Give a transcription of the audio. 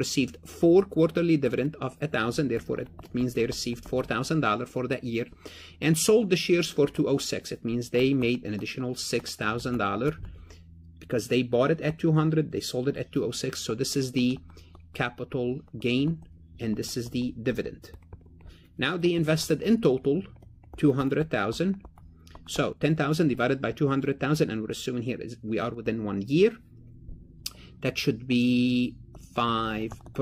received four quarterly dividend of 1,000, therefore it means they received $4,000 for that year, and sold the shares for 206. It means they made an additional $6,000 because they bought it at 200, they sold it at 206, so this is the capital gain and this is the dividend. Now they invested in total 200,000 so 10,000 divided by 200,000, and we're assuming here is we are within one year. That should be 5%,